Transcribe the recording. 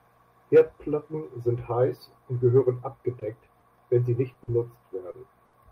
Herdplatten sind heiß und gehören abgedeckt, wenn sie nicht benutzt werden.